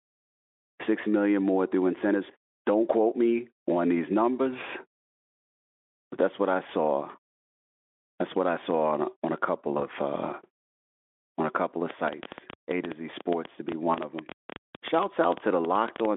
6 million more through incentives. Don't quote me on these numbers, but that's what I saw. That's what I saw on a, on a couple of uh, on a couple of sites. A to Z Sports to be one of them. Shouts out to the Locked On